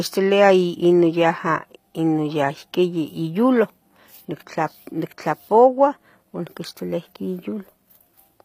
niquixtilia ino yaha inon iquii iyulu nictla nictlapouah ua nicquixtilia ihqui iyulu,